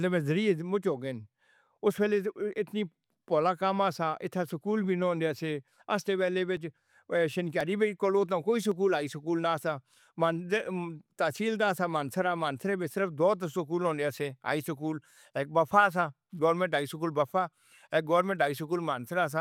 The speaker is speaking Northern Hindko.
اے زریعے مچ ہو گئے ہن۔ اس ویلے اتنا پھولا کم وا سا، اتھے سکول وی نا ہوندیا سے، اس تے ویلے بیجنے، شنکاری وچ کوئی سکول نہ سا۔ تحصیل دا سا، مانسیرہ، مان سیرے وچ صرف دو سکول ہوندیا سے، ہائی سکول۔ ہیک بفا سا ہک government high school buffer, hack government high school مانسیرہ سا۔